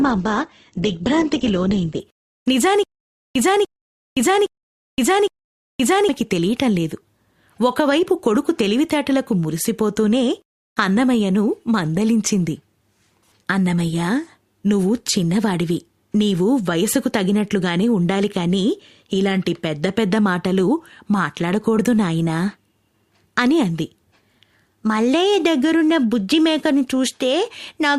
దిగ్భ్రాంతికి లోనైంది నిజానికి ఆమెకి తెలియటం లేదు ఒకవైపు కొడుకు తెలివితేటలకు మురిసిపోతూనే అన్నమయ్యను మందలించింది అన్నమయ్యా నువ్వు చిన్నవాడివి నీవు వయసుకు తగినట్లుగానే ఉండాలి కాని ఇలాంటి పెద్ద పెద్ద మాటలు మాట్లాడకూడదు నాయనా అని అంది మల్లయ్య దగ్గరున్న బుజ్జి మేకను చూస్తే నాకు